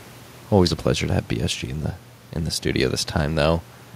Always a pleasure to have BSG in the in the studio this time though.